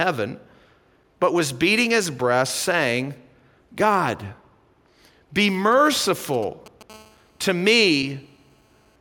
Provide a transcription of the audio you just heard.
heaven, but was beating his breast, saying, God, be merciful to me,